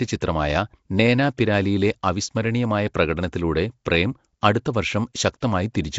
ചിത്രമായ 'നേനാപിരാലി'യിലെ അവിസ്മരണീയമായ പ്രകടനത്തിലൂടെ പ്രേം അടുത്ത വർഷം ശക്തമായി